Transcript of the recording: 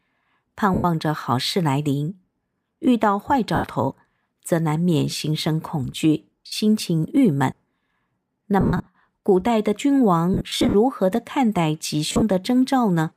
盼望着好事来临；遇到坏兆头，则难免心生恐惧，心情郁闷。那么，古代的君王是如何的看待吉凶的征兆呢？